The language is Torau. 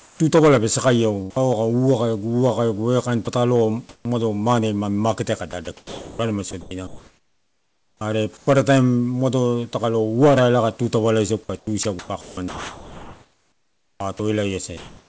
tutavala pe sakaiau, kaua kae uwakaegu, uwakaegu ela kain ppatalo, umado mane nami maket kato dadakiegu, raremai sodina are paparataim nalo taka lo wara kae tutavaluisagu nalo ato elai asa.